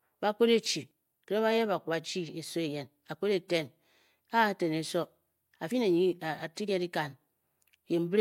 ba kped e chi, kirenghe bayep ba kwu bachi eso eyen, a kped eten, a-a ten eso, a fyi ne nyi, a ti ke dikan kembire